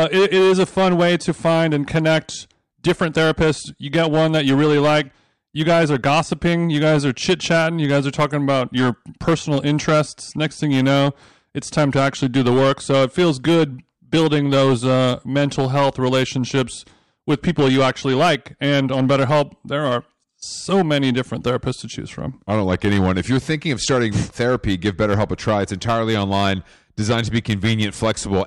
it, it is a fun way to find and connect different therapists. You get one that you really like. You guys are gossiping. You guys are chit chatting. You guys are talking about your personal interests. Next thing you know, it's time to actually do the work. So it feels good building those uh, mental health relationships with people you actually like. And on BetterHelp, there are so many different therapists to choose from. I don't like anyone. If you're thinking of starting therapy, give BetterHelp a try. It's entirely online, designed to be convenient, flexible,